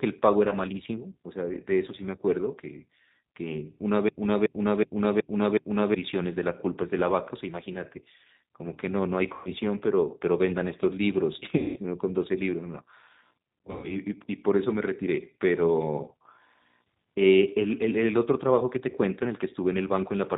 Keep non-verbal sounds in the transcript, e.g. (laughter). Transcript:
el pago era malísimo, o sea, de, de eso sí me acuerdo, que, que una vez, ediciones de La culpa es de la vaca, o sea, imagínate, como que no, no hay comisión, pero, pero vendan estos libros, (laughs) y no con 12 libros, no. Bueno, y, y- y por eso me retiré, pero... Eh, el, el- el otro trabajo que te cuento, en el que estuve en el banco en la